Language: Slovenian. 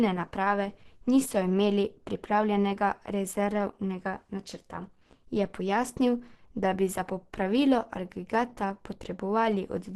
naprave niso imeli pripravljenega rezervnega načrta, je pojasnil, da bi za popravilo agregata potrebovali od